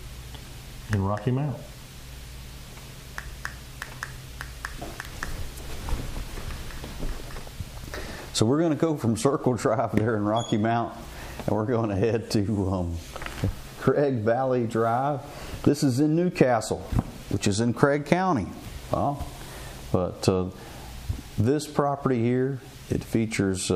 in Rocky Mount. So we're going to go from Circle Drive there in Rocky Mount, and we're going to head to um, Craig Valley Drive. This is in New Castle which is in Craig County. Well, but uh, this property here, it features